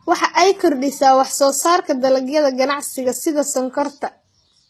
Waxa ay kordhisaa wax soo saarka dalagyada ganacsiga sida sonkorta.